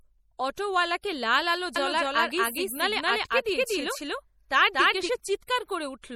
অটোওয়ালাকে লাল আলো জ্বলার আগেই সিগন্যালে আটকে দিয়েছিল, তার দিকে সে চিৎকার করে উঠল।